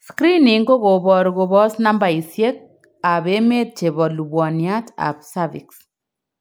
Screening kokoboor koboos nambaisiek ab meet chebo lubwaniat ab cervix